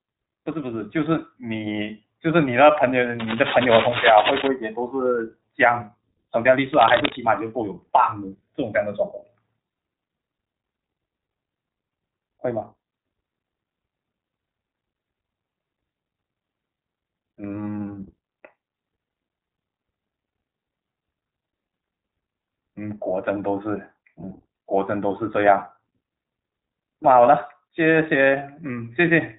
不是不是，就是你就是你的朋友、你的朋友和同学啊，会不会也都是这样，成家立室啊，还是起码就都有伴的这种这样的状况会吗？嗯嗯，果真都是，嗯，果真都是这样。那好了，谢谢，嗯，谢谢，